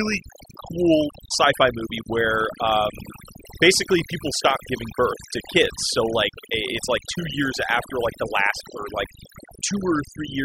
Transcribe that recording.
really cool sci-fi movie where um, basically people stop giving birth to kids. So like it's like 2 years after like the last or like 2 or 3 years